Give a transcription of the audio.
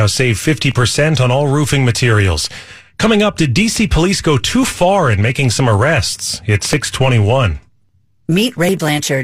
save 50% on all roofing materials. Coming up, did DC police go too far in making some arrests? It's 621. Meet Ray Blanchard,